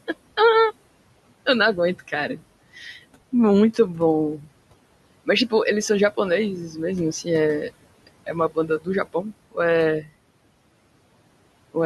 Eu não aguento, cara. Muito bom. Mas, tipo, eles são japoneses mesmo, assim, é, é uma banda do Japão? Ou é, ou